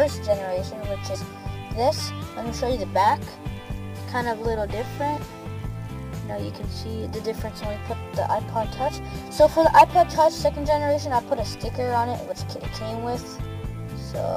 first generation, which is this. Let me show you the back. It's kind of a little different. Now you can see the difference when we put the iPod Touch. So for the iPod Touch second generation, I put a sticker on it, which it came with. So.